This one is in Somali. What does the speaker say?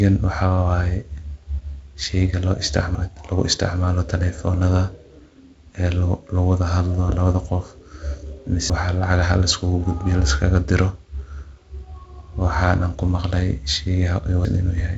waxaa waay sheyga loo isticmaalayo at lagu isticmaalayo telefoonada loogu wada hadlo labada qof, misna waxaa lacaga luskugu gudbiyo liskigi diro. Waxaan aan kumaqley shey wanaagsan inuu yahay.